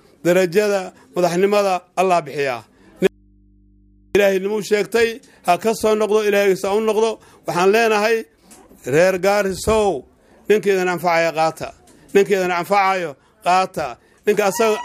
darajada madaxnimada allaa bixiyaa nin ilaahay sheegtay ha ka soo noqdo ilaahaysa u noqdo waxaan leenahay reer gaarisow ninkeedan anfacaya qaata ninkeedan anfacayo qaata ninka asaga